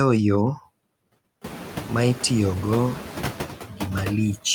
yo ma itiyogo, gima lich,